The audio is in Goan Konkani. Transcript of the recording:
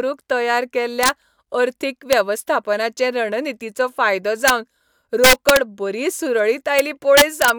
करूंक तयार केल्ल्या अर्थीक वेवस्थापनाचे रणनितींचो फायदो जावन रोकड बरी सुरळीत आयली पळय